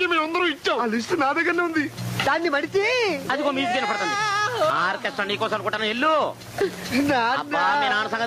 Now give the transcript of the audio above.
మేమందరూ ఇచ్చాం ఆ లిస్ట్ నా దగ్గరనే ఉంది దాన్ని మడిచి అది మీకు కనపడుతుంది ఆర్కెస్ట్రా కోసం అనుకుంటాను ఎల్లు మీ నాన్న సంగతి